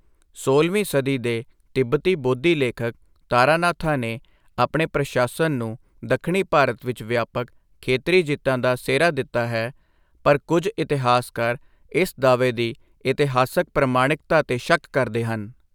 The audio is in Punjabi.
ਸੋਲਵੀਂ ਸਦੀ ਦੇ ਤਿੱਬਤੀ ਬੋਧੀ ਲੇਖਕ ਤਾਰਾਨਾਥਾ ਨੇ ਆਪਣੇ ਪ੍ਰਸ਼ਾਸਨ ਨੂੰ ਦੱਖਣੀ ਭਾਰਤ ਵਿੱਚ ਵਿਆਪਕ ਖੇਤਰੀ ਜਿੱਤਾਂ ਦਾ ਸਿਹਰਾ ਦਿੱਤਾ ਹੈ, ਪਰ ਕੁਝ ਇਤਿਹਾਸਕਾਰ ਇਸ ਦਾਅਵੇ ਦੀ ਇਤਿਹਾਸਕ ਪ੍ਰਮਾਣਿਕਤਾ 'ਤੇ ਸ਼ੱਕ ਕਰਦੇ ਹਨ।